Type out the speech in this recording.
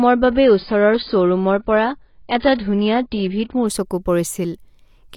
ৰূমৰ বাবে ওচৰৰ শ্ব'ৰুমৰ পৰা এটা ধুনীয়া টিভি ত মোৰ চকু পৰিছিল